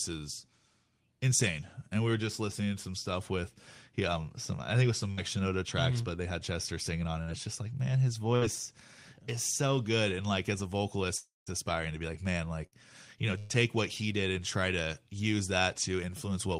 is insane, and we were just listening to some stuff with he um some I think it was some Mike Shinoda tracks, mm-hmm. but they had Chester singing on it. It's just like man, his voice is so good, and like as a vocalist, inspiring to be like man, like you know to take what he did and try to use that to influence what